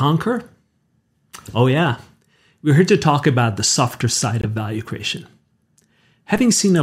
conquer? Oh, yeah. We're here to talk about the softer side of value creation. Having seen a